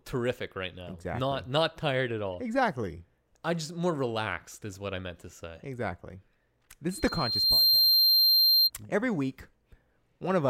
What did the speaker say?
terrific right now. Exactly. Not, not tired at all. Exactly. I just more relaxed is what I meant to say. Exactly. This is the Conscious Podcast. Every week, one of